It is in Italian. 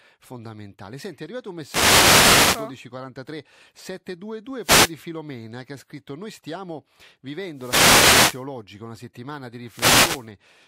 fondamentale. Senti, è arrivato un messaggio al 335 ecco. 12 43 722 proprio di Filomena che ha scritto: Noi stiamo vivendo la settimana teologica, una settimana di riflessione